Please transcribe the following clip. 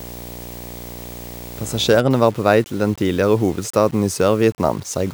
Passasjerene var på vei til den tidligere hovedstaten i Sør-Vietnam,